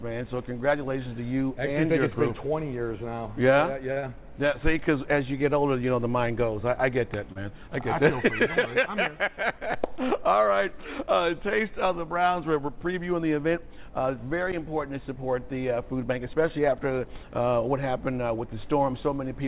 man. So congratulations to you Actually, and I think your it's crew. been 20 years now. Yeah. Yeah. yeah. Yeah, see, because as you get older, you know, the mind goes. I, I get that, man. I get I that. Feel for you. I'm here. All right. Uh, Taste of the Browns. We're, previewing the event. Uh, very important to support the uh, food bank, especially after uh, what happened uh, with the storm. So many people